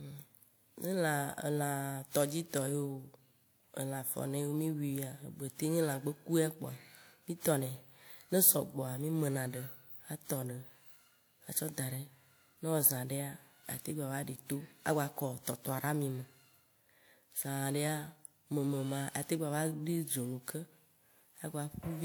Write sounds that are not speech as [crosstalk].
[hesitation] Ne lã, elã, tɔdzi tɔ ye o, elã afɔ ene ye o, mì wuia, be tem [noise] nye lã gbe ku ya kpoa, mìtɔ nɛ, ne sɔgbɔa, mì me na ɖe, atɔ ɖe atsɔ date, ne wɔ zã ɖea, atem gba va ɖe to akɔ tɔtɔa ɖe ami me, [noise] zã ɖea, meme ma, [noise] atem gbava ɖoe dzo nu ke, agba ƒu